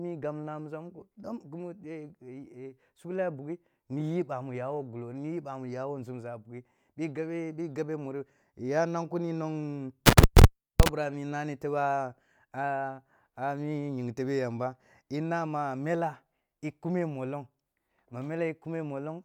muyi gabwan a musa muko dom gimu sughle a bughi n iyi bamu yawo gulllo, nuyi ɓami yawo nzumza a bughi a mi ying tebe yamba, i na ma mela i kume molong-ma mda i kume molong,